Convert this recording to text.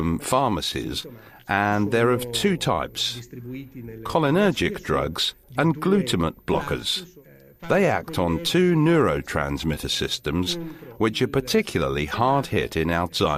from pharmacies and they're of two types cholinergic drugs and glutamate blockers. They act on two neurotransmitter systems which are particularly hard hit in Alzheimer's